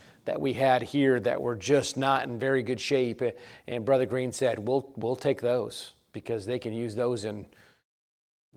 that we had here that were just not in very good shape. And Brother Green said, "We'll we'll take those because they can use those in